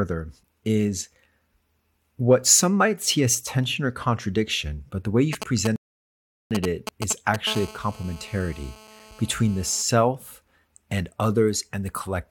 is what some might see as tension or contradiction, but the way you've presented it is actually a complementarity between the self and others and the collective,